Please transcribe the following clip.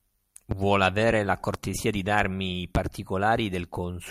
Vuol avere la cortesia di darmi i particolari del